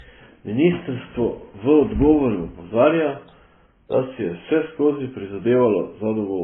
Ministrstvo v odgovoru opozarja, da si je vseskozi prizadevalo za dogovor.